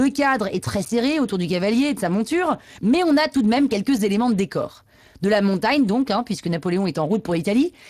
cadre est très serré autour du cavalier et de sa monture, mais on a tout de même quelques éléments de décor. De la montagne donc, hein, puisque Napoléon est en route pour l'Italie,